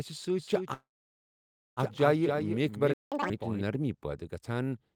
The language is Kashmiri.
سۭتۍ چھِ اَتھ جایہِ میک برنی پوینٹ نرمی پٲدٕ گژھَان،